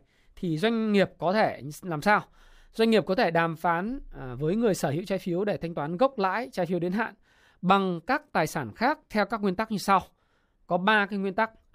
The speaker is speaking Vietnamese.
thì doanh nghiệp có thể làm sao? Doanh nghiệp có thể đàm phán à, với người sở hữu trái phiếu để thanh toán gốc lãi trái phiếu đến hạn bằng các tài sản khác theo các nguyên tắc như sau. Có 3 cái nguyên tắc.